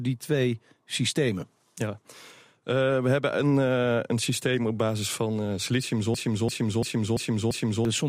die twee systemen? Ja. Eh, we hebben een, eh, een systeem op basis van uh, silicium de